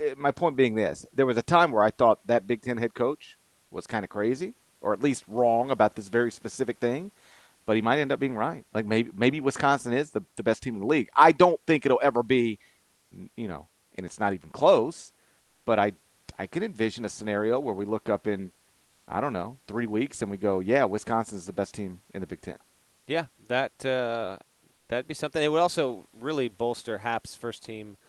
my point being this there was a time where I thought that Big Ten head coach was kind of crazy, or at least wrong about this very specific thing, but he might end up being right. Like maybe, maybe Wisconsin is the, the best team in the league. I don't think it'll ever be, you know, and it's not even close, but I, I can envision a scenario where we look up in, I don't know, three weeks and we go, yeah, Wisconsin is the best team in the Big Ten. Yeah, that uh, that'd be something. It would also really bolster Happ's first team